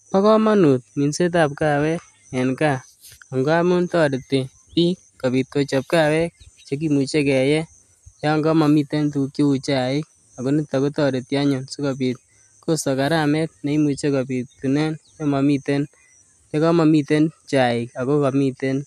bo kanut minset ab kawawek eng kaa amun toreti bik kocheb kawek che much kee yamamitei chaik ako tareti eng karamet ne kotkiboishen yamami chaik.